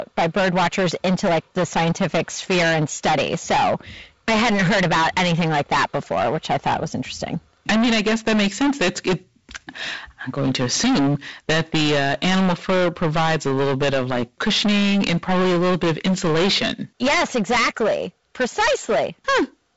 by bird watchers into like the scientific sphere and study. So I hadn't heard about anything like that before, which I thought was interesting. I mean, I guess that makes sense. It's. it. I'm going to assume that the uh, animal fur provides a little bit of like cushioning and probably a little bit of insulation. Yes, exactly. Precisely. Hmm.